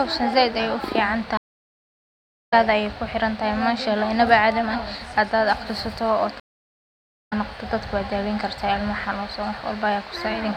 howshaan aad ayey uficantahay aqriskaga ayey kuxirantahay hdad aqrisato oo noqoto ilmaha ayey daweyni